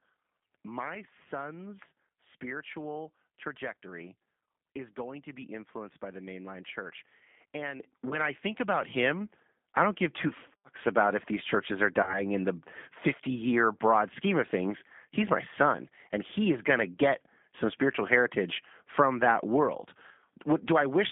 my son's spiritual trajectory is going to be influenced by the mainline church and when i think about him I don't give two talks about if these churches are dying in the 50 year broad scheme of things, he's my son and he is going to get some spiritual heritage from that world. Do I wish